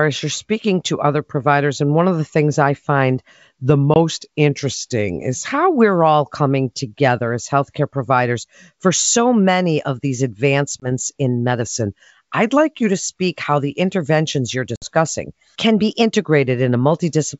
as you're speaking to other providers, and one of the things I find the most interesting is how we're all coming together as healthcare providers for so many of these advancements in medicine. I'd like you to speak how the interventions you're discussing can be integrated in a multidisciplinary